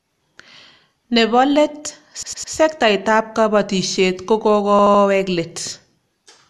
Nebo let sektait ab kabatishet ko kokowek let